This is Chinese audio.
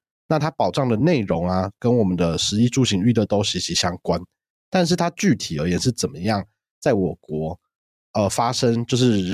那它保障的内容啊，跟我们的十一住行律的都息息相关。但是它具体而言是怎么样，在我国呃发生，就是